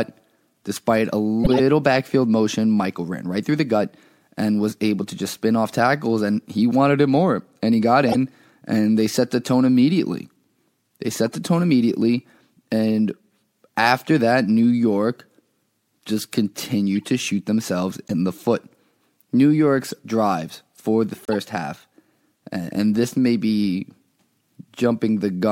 Despite a little backfield motion, Michael ran right through the gut and was able to just spin off tackles, and he wanted it more. And he got in, and they set the tone immediately. They set the tone immediately, and after that, New York just continued to shoot themselves in the foot. New York's drives for the first half, and this may be jumping the